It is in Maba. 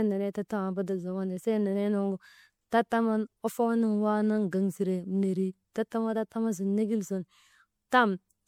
nenee tattamaa bada zoŋoonu esee neneenu tattaman ofoonun waanan gaŋ sire neri tattama, tattama sun negil sun, tam